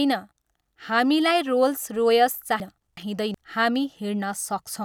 होइन, हामीलाई Rolls Royce चाहिँदैन, हामी हिँड्न सक्छौँ।